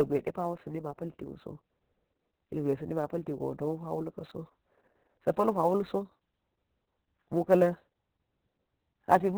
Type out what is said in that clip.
ilgwa sa̱ nima paltiwu s, sa pal hwul wul so mu kal sa pi